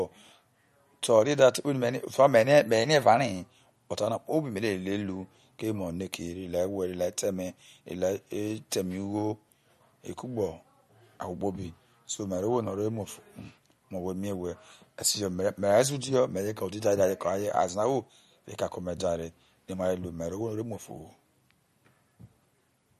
hi butahwo kpobi mere leleru keme me ohre ki me rele lea hwe lelea ta eme lelea ta eme ugho je kugbe ahwo kpobi so me yo ohwo ono o re mu ofuhu me you ohwo emehwe esejo inereze udi mere ka udii kae yo ede noa wo are ka omer dare erema rare mero ohwo ne ore mu ofuhu